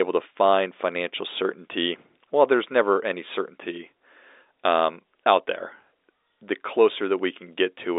able to find financial certainty well there's never any certainty um, out there the closer that we can get to